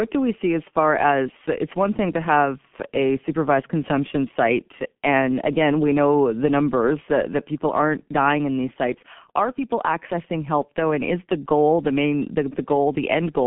do we see as far as it's one thing to have a supervised consumption site, and again we know the numbers that, that people aren't dying in these sites. Are people accessing help though? And is the goal the main the, the goal the end goal